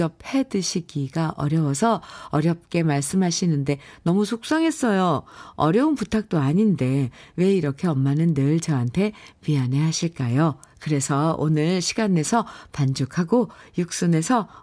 해 드시기가 어려워서 어렵게 말씀하시는데 너무 속상했어요. 어려운 부탁도 아닌데 왜 이렇게 엄마는 늘 저한테 미안해 하실까요? 그래서 오늘 시간 내서 반죽하고 육수 내서